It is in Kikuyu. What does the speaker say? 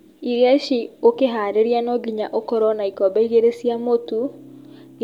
Irio ici ũkĩharĩria, no ginya ũkorũo na ikombe igĩrĩ cia mũtu,